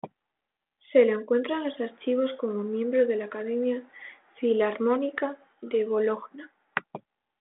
Se lo encuentra en los archivos como miembro de la Academia Filarmónica de Bologna.